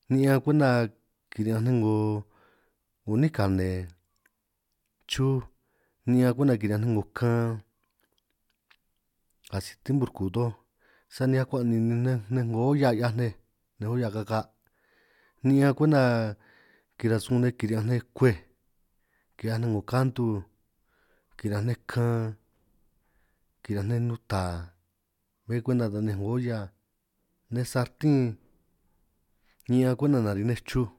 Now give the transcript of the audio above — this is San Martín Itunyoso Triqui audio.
ni'ñan kwenta kiri'ñanj nej 'ngo 'ní kane, chuj ni'ñan kwenta kiri'ñanj nej 'ngo kan asij tiempo ruku toj, sa ni'ñanj akuan' nin nej nej 'ngo olla ki'hiaj nej 'ngo olla kaka' ni'ñan kwenta kiran sun nej kiri'ñanj nej kwej, ki'hiaj nej 'ngo kantu kiri'ñanj nej kan kiri'ñanj nej, nuta bé kwenta ta ni'ñanj 'ngo olla nej sartin ni'ñan kwenta nari nej chruj